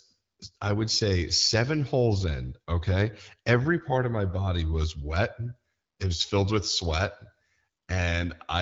I would say, seven holes in. Okay. Every part of my body was wet, it was filled with sweat. And I